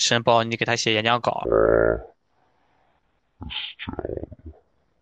申报，你给他写演讲稿啊，类似这样的